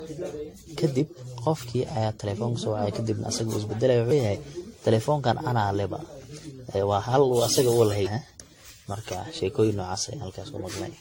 kadib qofkii aya talefonk soo wacayakadib asaga wuu isbadalaya, wuxuu leyahay talefonkan ana leh ba waa xaal uu asaga leheyn marka sheekoyin nocas ayan halka kumaqlee